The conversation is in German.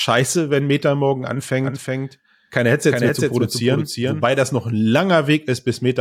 scheiße, wenn Meta morgen anfängt, keine Headsets mehr zu produzieren, wobei das noch ein langer Weg ist, bis Meta